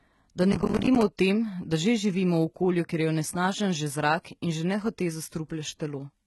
Da ne govorimo o tem, da že živimo v okolju, kjer je onesnažen že zrak in že nehote zastrupljaš telo.